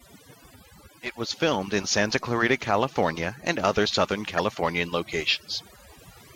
It was filmed in Santa Clarita, California, and other Southern Californian locations.